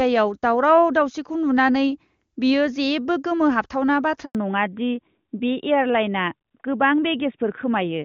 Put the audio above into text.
एरियायाव दावराव दावसिखौ नुनानै, बेयो जेबो गोमोहाबथावना बाथ्रा नङा दि बे एयारलाइनआ गोबां बेगेजफोर खोमायो!